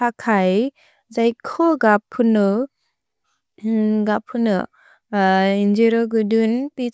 तकै जैको गपुन। इन्जुरव् मुन्से गुदुन्ग् पिज्